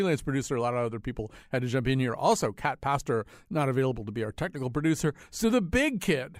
freelance producer, a lot of other people had to jump in here. Also, Kat Pastor, not available to be our technical producer. So the big kid,